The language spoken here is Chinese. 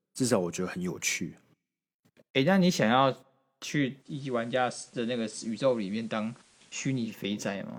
至少我觉得很有趣。哎，那你想要去《一级玩家》的那个宇宙里面当虚拟肥宅吗？